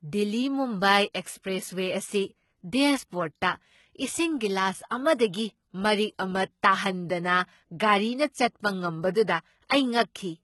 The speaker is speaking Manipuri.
ꯗꯤꯜꯂꯤ, ꯃꯨꯝꯕꯥꯏ ꯑꯦꯛꯁꯄ꯭ꯔꯦꯁꯋꯦ ꯑꯁꯤ ꯗꯦꯁꯕꯣꯔꯗꯇ ꯏꯁꯤꯡ ꯒꯤꯂꯥꯁ ꯑꯃꯗꯒꯤ ꯃꯔꯤꯛ ꯑꯃ ꯇꯥꯍꯟꯗꯅ ꯒꯥꯔꯤꯅ ꯆꯠꯄ ꯉꯝꯕꯗꯨꯗ ꯑꯩ ꯉꯛꯈꯤ꯫